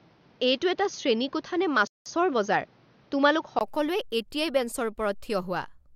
এইটো এটা শ্ৰেণীকোঠা নে মাছৰ বজাৰ? তোমালোক সকলোৱে এতিয়াই বেঞ্চৰ ওপৰত থিয় হোৱা!